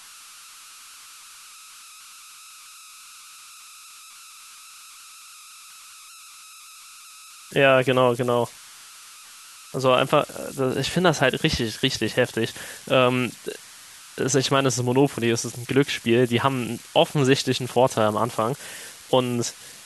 Ja, genau, genau. Also einfach, äh, da- ich finde das halt richtig, richtig heftig. Ähm, es- ich meine, es ist Monopoly, es ist ein Glücksspiel. Die haben einen offensichtlichen Vorteil am Anfang. Und